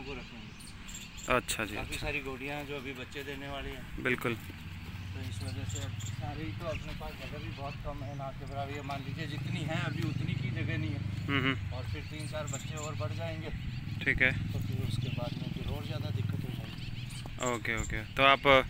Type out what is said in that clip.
को रखेंगे अच्छा जी काफ़ी अच्छा। सारी घोड़ियाँ जो अभी बच्चे देने वाली हैं बिल्कुल तो इस वजह से सारी तो अपने पास जगह भी बहुत कम है ना के बराबर ये मान लीजिए जितनी है अभी उतनी की जगह नहीं है हम्म, हम्म। और फिर तीन चार बच्चे और बढ़ जाएंगे ठीक है तो फिर उसके बाद में फिर और ज़्यादा दिक्कत हो जाएगी ओके ओके तो आप